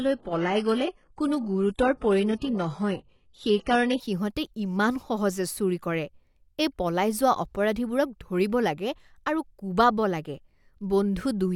লৈ পলাই গ'লে কোনো গুৰুতৰ পৰিণতি নহয় সেইকাৰণে সিহঁতে ইমান সহজে চুৰি কৰে। এই পলাই যোৱা অপৰাধীবোৰক ধৰিব লাগে আৰু কোবাব লাগে। বন্ধু দুই